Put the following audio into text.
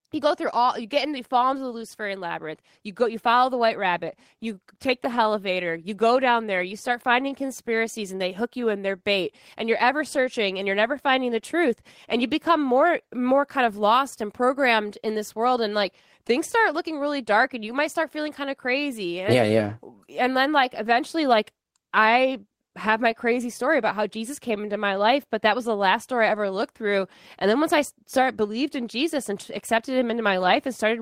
you go through all you get into you fall into the luciferian labyrinth you go you follow the white rabbit you take the elevator you go down there you start finding conspiracies and they hook you in their bait and you're ever searching and you're never finding the truth and you become more more kind of lost and programmed in this world and like things start looking really dark and you might start feeling kind of crazy and, yeah yeah and then like eventually like i have my crazy story about how Jesus came into my life, but that was the last story I ever looked through. And then once I started believed in Jesus and t- accepted him into my life and started